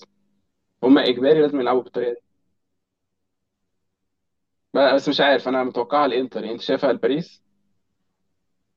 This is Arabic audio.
هما اجباري لازم يلعبوا بالطريقه بس مش عارف انا متوقعها الانتر يعني انت شايفها لباريس